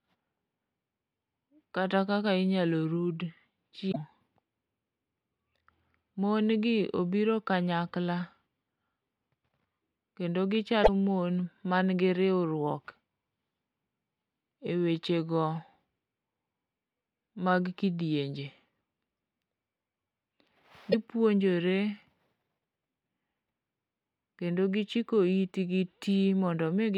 kata kaka inyalo rud chiemo. Mon gi obiro kanyakla kendo gichalo mon manigi riwruok e wechego mag kidienje, gipuonjore kendo gichiko itgi ti mondo omi